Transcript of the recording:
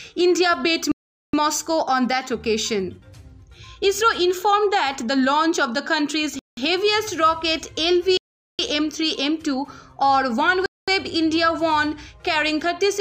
India beat Moscow on that occasion. ISRO informed that the launch of the country's heaviest rocket LV-M3M2 or OneWeb India 1 carrying 36